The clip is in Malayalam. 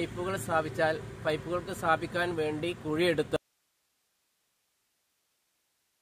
പൈപ്പുകൾ സ്ഥാപിച്ചാൽ പൈപ്പുകൾക്ക് സ്ഥാപിക്കാൻ വേണ്ടി കുഴിയെടുത്താൽ